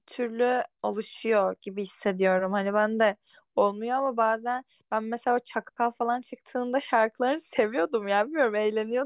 türlü alışıyor gibi hissediyorum. Hani ben de olmuyor ama bazen ben mesela o Çakal falan çıktığında şarkılarını seviyordum ya. Bilmiyorum eğleniyordum